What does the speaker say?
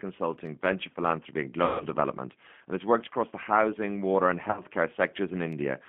consulting, venture philanthropy, and global development, and has worked across the housing, water, and healthcare sectors in India,